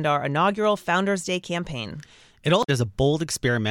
our inaugural Founders Day campaign. It all as a bold experiment